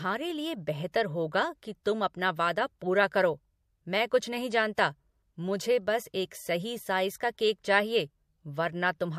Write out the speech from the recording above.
तुम्हारे लिए बेहतर होगा कि तुम अपना वादा पूरा करो। मैं कुछ नहीं जानता, मुझे बस एक सही साइज़ का केक चाहिए, वरना तुम्हारी